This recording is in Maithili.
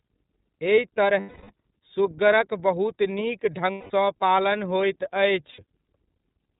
एहि तरहेँ सुग्गरक बहुत नीक ढ़ङ्गसँ पालन होयत अछि।